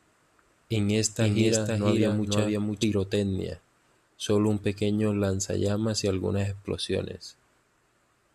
En esta gira no había mucha pirotecnia, sólo un pequeño lanzallamas y algunas explosiones.